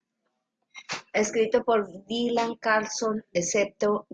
Escrito por Dylan Carlson, excepto